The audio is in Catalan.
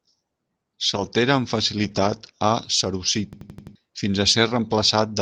S'altera amb facilitat a cerussita, fins a ser reemplaçat